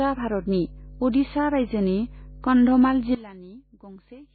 भारतनि अडिशा राज्योनि कन्धमाल जिल्लानि गंसे